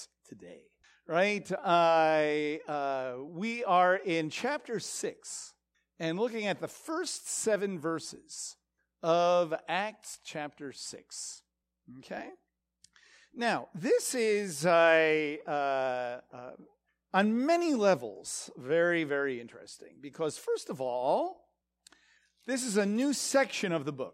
today, right? I, uh, we are in chapter 6 and looking at the first seven verses of Acts chapter 6. Okay? Now, this is a. Uh, uh, uh, on many levels, very, very interesting. Because, first of all, this is a new section of the book